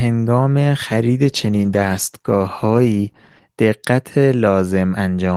هنگام خرید چنین دستگاههایی، دقّت لازم انجام